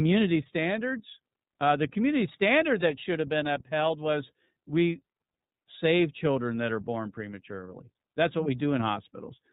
community standards. Uh, the community standard that should have been upheld was we save children that are born prematurely. That's what we do in hospitals.